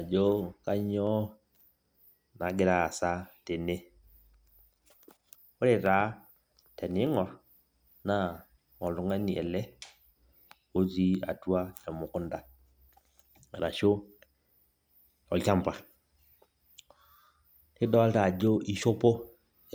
ajo kanyioo nagiraa aasa tene ore taa teneing'or naa oltung'ani ele otii atua emukunda ashua olchamba nidolita ajo eishopo